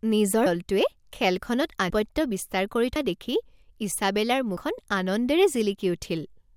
নিজৰ দলটোৱে খেলখনত আধিপত্য বিস্তাৰ কৰি থকা দেখি ইছাবেলাৰ মুখখন আনন্দেৰে জিলিকি উঠিল।